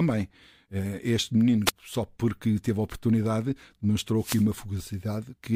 também. Eh, este menino, só porque teve a oportunidade, demonstrou aqui uma fugacidade